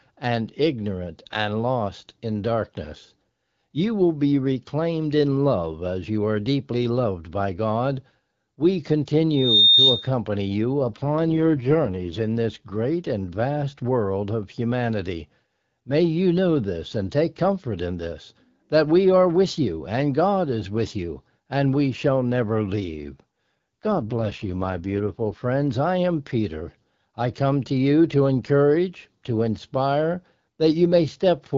and ignorant and lost in darkness. You will be reclaimed in love as you are deeply loved by God. We continue to accompany you upon your journeys in this great and vast world of humanity. May you know this and take comfort in this that we are with you, and God is with you, and we shall never leave. God bless you, my beautiful friends. I am Peter. I come to you to encourage, to inspire, that you may step